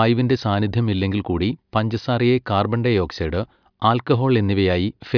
വായുവിന്റെ സാന്നിദ്ധ്യം ഇല്ലെങ്കിൽ കൂടി പഞ്ചസാരയെ കാർബൺഡൈഓക്സൈഡ്, ആൽക്കഹോൾ എന്നിവയായി